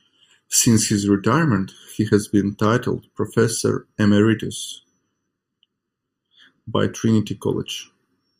Since his retirement he has been titled "Professor Emeritus" by Trinity College.